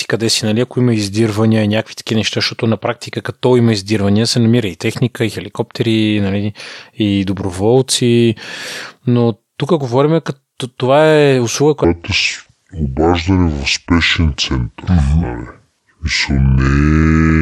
къде си, нали, ако има издирвания и някакви такива неща, защото на практика като има издирвания се намира и техника, и хеликоптери, нали, и доброволци, но тук говорим като това е услуга, която е обаждане в спешен център. Mm-hmm. Нали? Мисъл, не